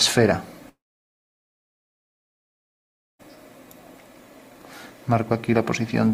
esfera marco aquí la posición